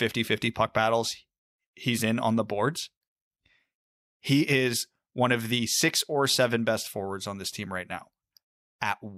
50 puck battles he's in on the boards. He is one of the six or seven best forwards on this team right now, at